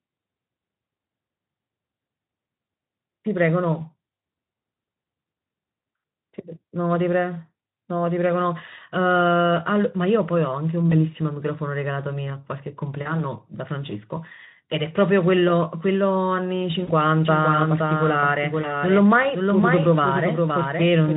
Ti prego, no. Ti- No, ti prego. No, ti prego, no. Eh, allo- ma io poi ho anche un bellissimo microfono regalato mio a qualche compleanno da Francesco. Ed è proprio quello, quello anni 50 particolare. Non l'ho mai potuto provare perché